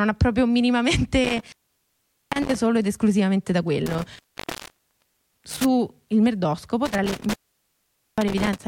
Non ha proprio minimamente, solo ed esclusivamente da quello. su il merdoscopo,